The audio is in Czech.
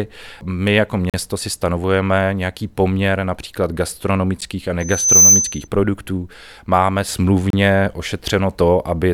My jako město si stanovujeme nějaký poměr například gastronomických a negastronomických produktů. Máme smluvně ošetřeno to, aby